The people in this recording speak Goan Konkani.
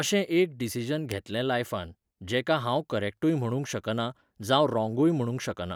अशें एक डिसिजन घेतलें लायफांत, जेका हांव करेक्टूय म्हणूंक शकना जावं ऱोंग य म्हणूंक शकना